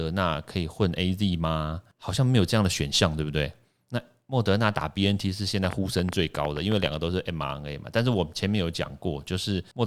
德纳可以混 A Z 吗？好像没有这样的选项，对不对？莫德纳打 B N T 是现在呼声最高的，因为两个都是 m R N A 嘛。但是我们前面有讲过，就是莫